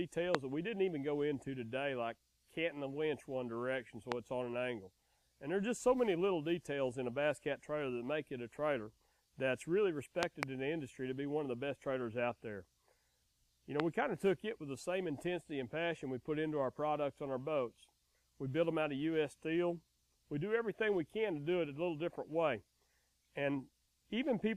details that we didn't even go into today, like canting the winch one direction so it's on an angle. And there are just so many little details in a bass cat trailer that make it a trailer that's really respected in the industry to be one of the best trailers out there. You know, we kind of took it with the same intensity and passion we put into our products on our boats. We build them out of U.S. steel. We do everything we can to do it a little different way. And even people